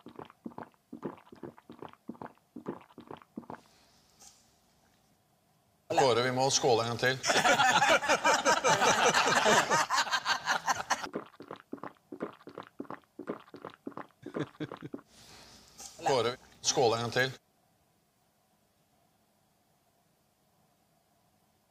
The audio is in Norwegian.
Kåre, vi må skåle en gang til. Kåre, skåle en gang til.